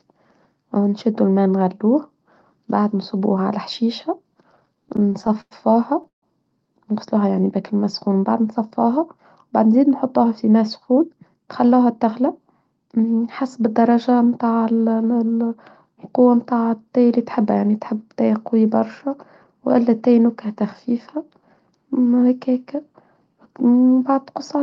نشدوا الماء نغلوه بعد نصبوها على حشيشة نصفاها نصفاها نقسلها يعني باك المسخون بعد نصفاها بعدين نحطاها في ماء مسخون تخلوها تغلا نحسب الدرجة متاع القوة متاع الدايره تحبها يعني تحب تايل قوي برشا ولا تايل نكهة تخفيفة ما هكاكا هكاكا بعد نقص